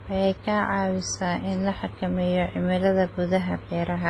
Waxay ka caawisaa in la xakameeyo cimilada gudaha beeraha.